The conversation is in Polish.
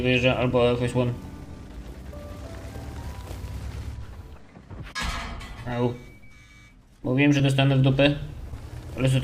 wyjeżdża albo jakoś 1 Au. Bo wiem, że dostanę w dupę. Ale za